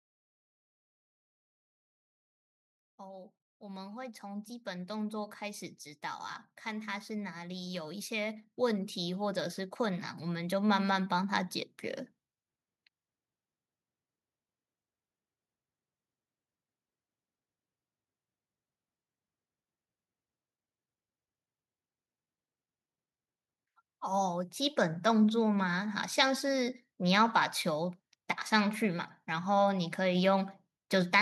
哦，我们会从基本动作开始指导啊，看他是哪里有一些问题或者是困难，我们就慢慢帮他解决。哦，基本动作吗？好像是你要把球打上去嘛，然后你可以用就是单